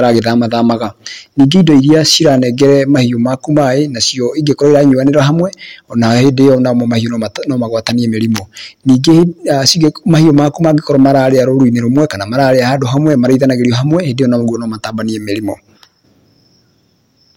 a gĩthama thamaga, ningĩ indo iria ciaranengera mahiũ maku maĩ nacio ingĩkora iranyuanĩra hamwe onarĩo hĩndĩ ĩyo mahiũ nomagwatanie mĩrimũ, ningĩ mahiũ maku mangĩkorwo mararĩa rũru-inĩ rũmwe kana mararĩa handũ hamwe marithanagĩrio hamwe hĩndĩ ĩyo naguo no matambanie mĩrimũ